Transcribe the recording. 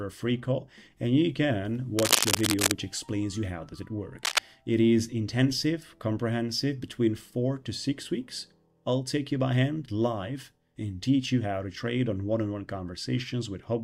a free call and you can watch the video which explains you how does it work. It is intensive, comprehensive, between four to six weeks I'll take you by hand live and teach you how to trade on one on one conversations with hub